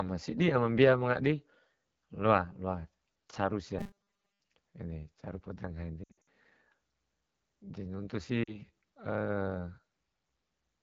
ama sidi, ama bia ama ngadi, loa loa caru sia, ede caru poda ngaha ede. De, nuntusi